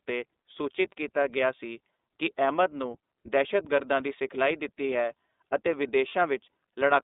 ਉੱਤੇ ਸੂਚਿਤ ਕੀਤਾ ਗਿਆ ਸੀ ਕਿ ਅਹਿਮਦ ਨੂੰ ਦਹਿਸ਼ਤਗਰਦਾਂ ਦੀ ਸਿਖਲਾਈ ਦਿੱਤੀ ਹੈ ਅਤੇ ਵਿਦੇਸ਼ਾਂ ਵਿੱਚ ਲੜਾਕੂ